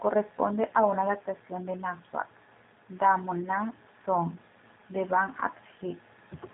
Corresponde a una adaptación del manhwa "Damo Nam Soon" de Bang Hak Gi.